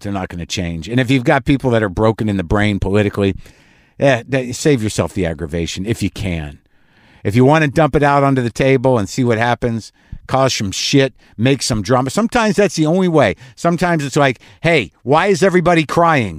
They're not going to change. And if you've got people that are broken in the brain politically, eh, save yourself the aggravation if you can. If you want to dump it out onto the table and see what happens, cause some shit, make some drama. Sometimes that's the only way. Sometimes it's like, hey, why is everybody crying?